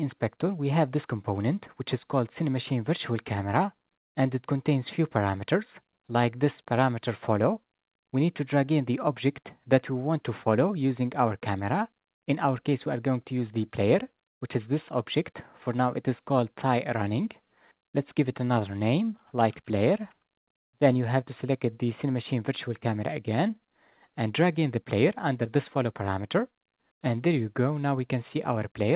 inspector, we have this component, which is called Cinemachine Virtual Camera, and it contains few parameters, like this parameter follow. We need to drag in the object that we want to follow using our camera. In our case, we are going to use the player, which is this object. For now, it is called tie running. Let's give it another name, like player. Then you have to select the CineMachine virtual camera again and drag in the player under this follow parameter. And there you go, now we can see our player.